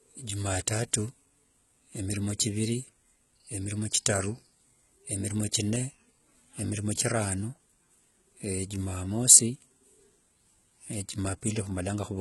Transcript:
Jumatatu, emirimo thiviri emirimo thitaru, emirimo thinne, emirimo thirano jumamosi, jumapili khumalanga